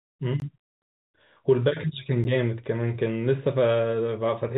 مم. والباكج كان جامد كمان كان لسه فا- فاتحين